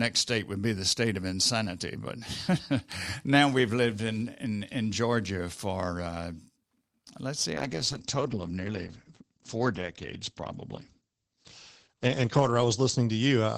next state would be the state of insanity. But now we've lived in, in, in Georgia for, uh, let's see, I guess a total of nearly four decades probably. And, and Carter, I was listening to you.